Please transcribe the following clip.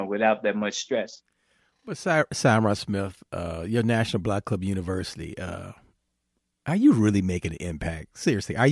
without that much stress. But Samra Smith, uh, your National Block Club University, uh, are you really making an impact? Seriously, are